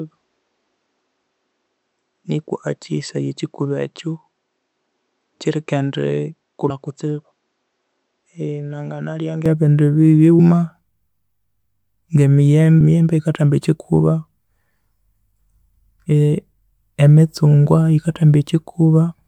nuka akihisaye ekikuba ekyo kirikendikulha kutsibu nanganalhya ngebindi bighuma nge emiyembe emiyembe yikathamba ekikuba emistungwa yikathamba ekikuba